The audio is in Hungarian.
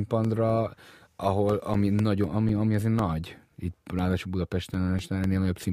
színpadra, ahol, ami, nagyon, ami, ami azért nagy itt ráadásul Budapesten ennél nagyobb